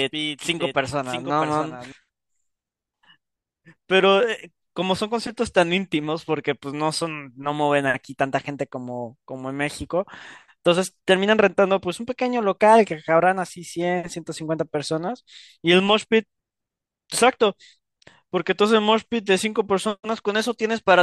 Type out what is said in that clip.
pit de cinco personas, ¿no? no, pero eh, como son conciertos tan íntimos, porque pues no son, no mueven aquí tanta gente como, como en México Entonces terminan rentando pues un pequeño local que cabrán así 100, 150 personas y el mosh pit, exacto, porque entonces el mosh pit de 5 personas con eso tienes para